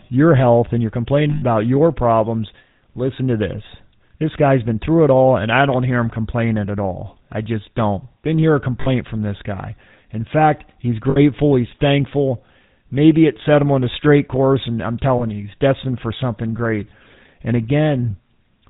your health and you're complaining about your problems, listen to this. This guy's been through it all, and I don't hear him complaining at all. I just don't. Didn't hear a complaint from this guy. In fact, he's grateful, he's thankful Maybe it set him on a straight course, and I'm telling you, he's destined for something great. And again,